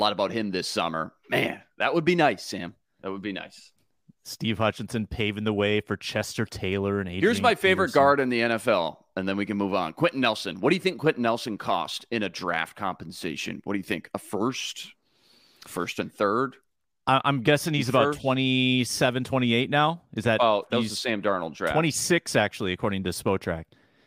lot about him this summer. Man, that would be nice, Sam. That would be nice. Steve Hutchinson paving the way for Chester Taylor and Adrian Here's my favorite Peterson. guard in the NFL, and then we can move on. Quenton Nelson. What do you think Quenton Nelson cost in a draft compensation? What do you think? A first? first and third. I, am guessing he's about 27, 28 now. Is that? Oh, that was the Sam Darnold draft. 26, actually, according to Spotrac.